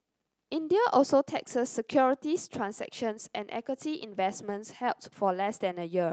India also taxes securities transactions and equity investments held for less than a year